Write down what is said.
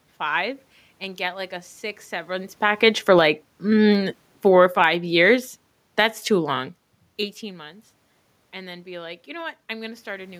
and get like a six severance package for like mm, four or five years. That's too long, 18 months. And then be like, you know what? I'm going to start a new